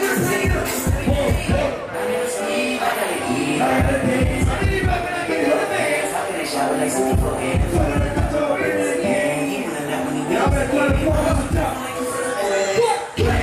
place to put your